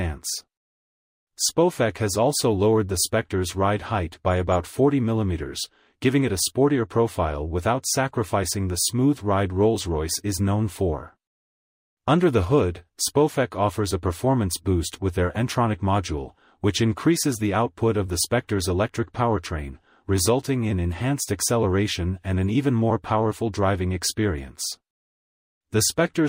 stance. Spofec has also lowered the Spectre's ride height by about 40 mm, giving it a sportier profile without sacrificing the smooth ride Rolls-Royce is known for. Under the hood, Spofec offers a performance boost with their Entronic module, which increases the output of the Spectre's electric powertrain, resulting in enhanced acceleration and an even more powerful driving experience. The Spectre's